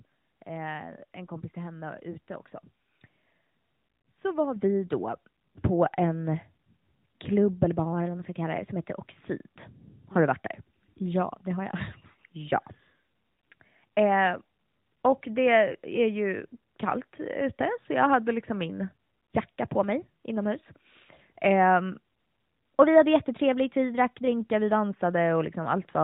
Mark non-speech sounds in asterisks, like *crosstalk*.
eh, en kompis till henne ute också. Så var vi då på en klubb eller bar eller vad man ska kalla det som heter Oxid. Har du varit där? Ja, det har jag. *laughs* Ja. Eh, och det är ju kallt ute så jag hade liksom min jacka på mig inomhus. Eh, och vi hade jättetrevligt, vi drack drinkar, vi dansade och liksom allt